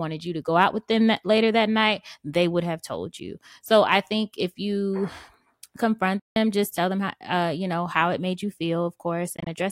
wanted you to go out with them that later that night, they would have told you. So I think if you confront them, just tell them how uh, you know how it made you feel, of course, and address